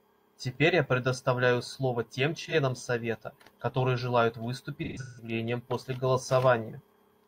Теперь я предоставляю слово тем членам Совета, которые желают выступить с заявлениями после голосования.